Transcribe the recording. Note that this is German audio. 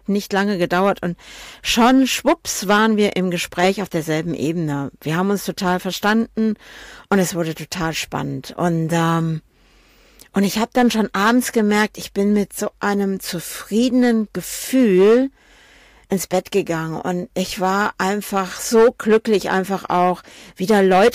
nicht lange gedauert und schon schwupps waren wir im Gespräch auf derselben Ebene. Wir haben uns total verstanden und es wurde total spannend und ähm, und ich habe dann schon abends gemerkt, ich bin mit so einem zufriedenen Gefühl ins Bett gegangen und ich war einfach so glücklich, einfach auch wieder Leute